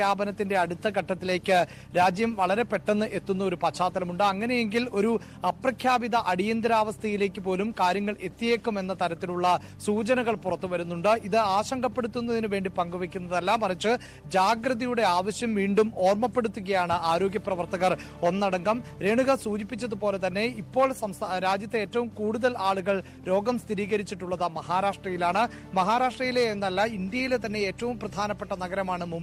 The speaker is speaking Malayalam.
വ്യാപനത്തിന്റെ അടുത്ത ഘട്ടത്തിലേക്ക് രാജ്യം വളരെ പെട്ടെന്ന് എത്തുന്ന ഒരു പശ്ചാത്തലമുണ്ട് അങ്ങനെയെങ്കിൽ ഒരു അപ്രഖ്യാപിത അടിയന്തരാവസ്ഥയിലേക്ക് പോലും കാര്യങ്ങൾ എത്തിയേക്കും എന്ന തരത്തിലുള്ള സൂചനകൾ പുറത്തു വരുന്നുണ്ട് ഇത് ആശങ്കപ്പെടുത്തുന്നതിന് വേണ്ടി പങ്കുവെക്കുന്നതല്ല മറിച്ച് ജാഗ്രതയുടെ ആവശ്യം വീണ്ടും ഓർമ്മ രേഖപ്പെടുത്തുകയാണ് ആരോഗ്യ പ്രവർത്തകർ ഒന്നടങ്കം രേണുക സൂചിപ്പിച്ചതുപോലെ തന്നെ ഇപ്പോൾ രാജ്യത്തെ ഏറ്റവും കൂടുതൽ ആളുകൾ രോഗം സ്ഥിരീകരിച്ചിട്ടുള്ളത് മഹാരാഷ്ട്രയിലാണ് മഹാരാഷ്ട്രയിലെ എന്നല്ല ഇന്ത്യയിലെ തന്നെ ഏറ്റവും പ്രധാനപ്പെട്ട നഗരമാണ്